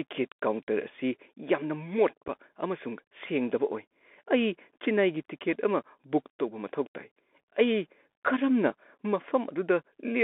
Ticket counter ꯑꯁꯤ ꯌꯥꯝꯅ ꯃꯣꯠꯄ ꯑꯃꯁꯨꯡ ꯁꯦꯡꯗꯕ ꯑꯣꯏ ꯫ ꯑꯩ ꯆꯦꯟꯅꯥꯏꯒꯤ ꯇꯤꯀꯦꯠ ꯑꯃ ꯕꯨꯛ ꯇꯧꯕ ꯃꯊꯧ ꯇꯥꯏ, ꯑꯩ ꯀꯔꯝꯅ ꯃꯐꯝ ꯑꯗꯨꯗ